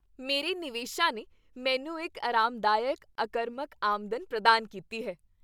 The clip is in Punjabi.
ਮੇਰੇ ਨਿਵੇਸ਼ਾਂ ਨੇ ਮੈਨੂੰ ਇੱਕ ਆਰਾਮਦਾਇਕ ਅਕਰਮਕ ਆਮਦਨ ਪ੍ਰਦਾਨ ਕੀਤੀ ਹੈ।